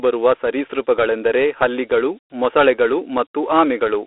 ಕಂಡುಬರುವ ಸರೀಸೃಪಗಳೆಂದರೆ ಹಲ್ಲಿಗಳು, ಮೊಸಳೆಗಳು, ಮತ್ತು ಆಮೆಗಳು.